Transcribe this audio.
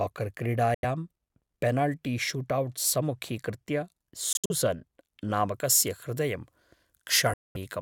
soccer क्रीडायां penalty shootout सम्मुखीकृत्य Susan नामकस्य हृदयं क्षणमेकं